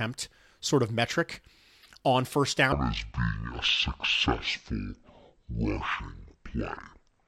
attempt sort of metric on first down as being a successful rushing play.